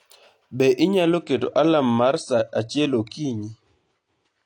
Be inyalo keto alarm mara saa achiel okinyi